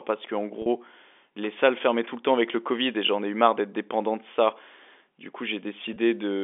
parce que en gros les salles fermaient tout le temps avec le Covid et j'en ai eu marre d'être dépendant de ça. Du coup, j'ai décidé